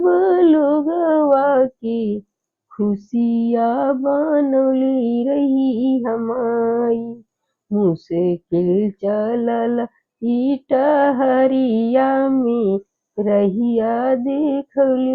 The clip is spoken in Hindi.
लोग की खुशिया बनली रही हमारी किल चलल ईट हरियामी में रहिया देखली